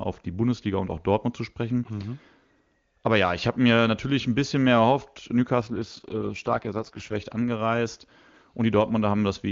auf die Bundesliga und auch Dortmund zu sprechen. Mhm. Aber ja, ich habe mir natürlich ein bisschen mehr erhofft. Newcastle ist äh, stark ersatzgeschwächt angereist. Und die Dortmunder haben das, wie